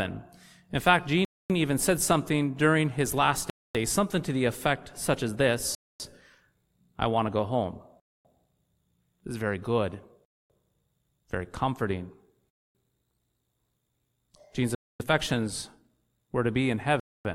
heaven. In fact, Gene even said something during his last day, something to the effect such as this I want to go home. This is very good, very comforting. Jean's affections were to be in heaven.